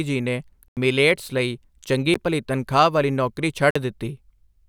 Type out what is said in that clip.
ਜੀ ਨੇ ਮਿੱਲੇਟਸ ਲਈ ਚੰਗੀ ਭਲੀ ਤਨਖ਼ਾਹ ਵਾਲੀ ਨੌਕਰੀ ਛੱਡ ਦਿੱਤੀ।